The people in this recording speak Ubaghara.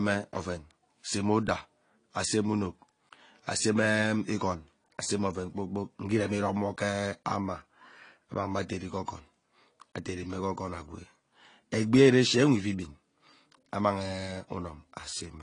oven asene udaa aseme uruk aseme eee ighoin aseme oven kpoo kpok nghe iromiromwe ghee ama amang mme aderi ghe oghon aderi ghee oghon agwee egbi ereshinwe amang ee unum aseme